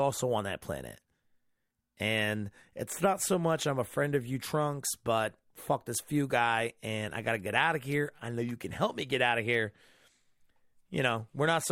also on that planet. And it's not so much I'm a friend of you, Trunks, but fuck this Fu guy and I gotta get out of here. I know you can help me get out of here you know, we're not so